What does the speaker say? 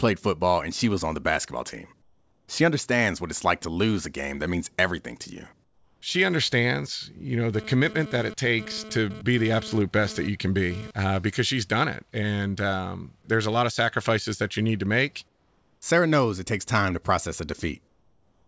played football and she was on the basketball team. She understands what it's like to lose a game that means everything to you. She understands, you know, the commitment that it takes to be the absolute best that you can be uh, because she's done it. And um, there's a lot of sacrifices that you need to make. Sarah knows it takes time to process a defeat.